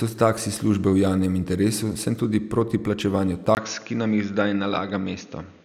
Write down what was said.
so taksi službe v javnem interesu, sem tudi proti plačevanju taks, ki nam jih zdaj nalaga mesto.